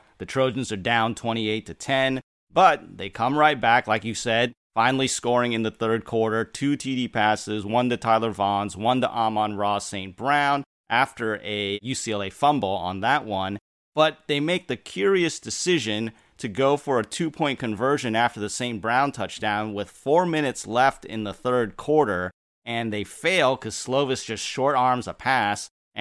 the Trojans are down 28 to 10. But they come right back, like you said, finally scoring in the third quarter. Two TD passes, one to Tyler Vaughns, one to Amon-Ra St. Brown, after a UCLA fumble on that one, but they make the curious decision to go for a two point conversion after the St. Brown touchdown with four minutes left in the third quarter, and they fail because Slovis just short arms a pass,